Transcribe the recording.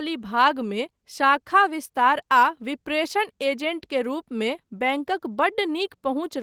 भागमे शाखा विस्तार आ विप्रेशण एजेन्ट के रूपमे बैंकक बड्ड नीक पहुँच